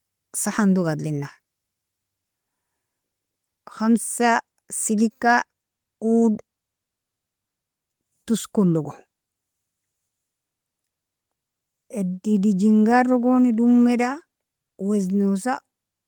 sahanlog adlina khamsa silika oud toskolgo edi dijengar logoni domida weznosa